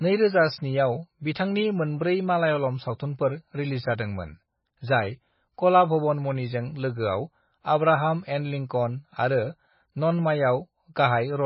"2007 आव बिथांनि मोनब्रै मालायालम सावथुनफोर रिलिज जादोंमोन, जाय कलाभवन मणिजों लोगोआव आब्राहाम एण्ड लिंकन आरो नन्मायाव गाहाय